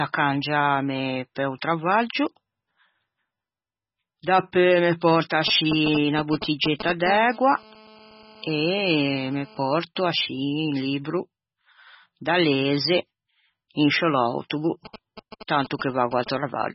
da cangiâme pe-o travaggio, dapeu me pòrto ascì unna bottigetta d'ægua e me pòrto ascì un libbro da leze in sce l'autobo tanto che vaggo à travaggio.